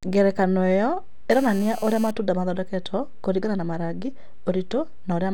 Ngerekano ĩyo ĩronania ũrĩa matunda matondekagwo kũringana na marangi, ũritũ, na ũrĩa